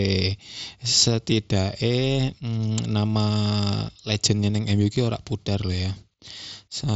oleh setidaknya mm, nama legendnya yang MU orang pudar loh ya. Sa